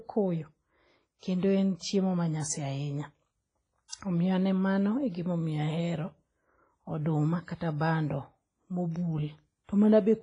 koyo. Kendo en chiemo ma nyasi ahinya. Omiyo an emano egin ahero oduma kata bando mobul. To manabe